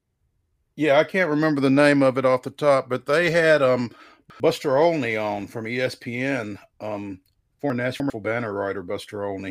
Yeah, I can't remember the name of it off the top, but they had um, Buster Olney on from ESPN, um, former Nashville Banner writer Buster Olney,